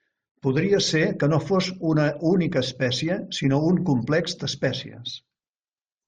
Podria ser que no fos una única espècie, sinó un complex d'espècies.